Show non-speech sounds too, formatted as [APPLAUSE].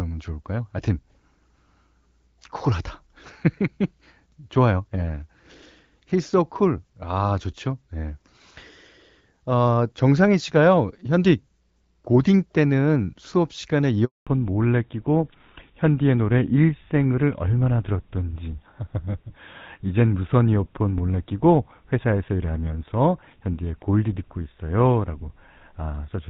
좋을까요? 하여튼 쿨하다. [LAUGHS] 좋아요. 예. He's so cool. 아, 좋죠. 예. 어, 정상희 씨가요. 현디 고딩 때는 수업 시간에 이어폰 몰래 끼고 현디의 노래 일생을 얼마나 들었던지. [LAUGHS] 이젠 무선 이어폰 몰래 끼고 회사에서 일하면서 현디의 골디 듣고 있어요. 라고 아,